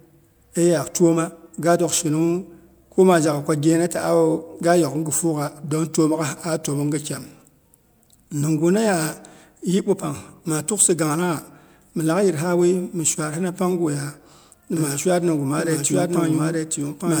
eya twoma. Gadok shinungnwu, ko maa zhega ko ghena ta'awawu ga to gh gɨ fuugha dong twonmok; gha, a twomongha kyam nimguna ya yibwa pang maa tuksa ganglangha milak yirha wui mi shwarhina pangu ya nima shwar nimgu maa tiyung pangnyinu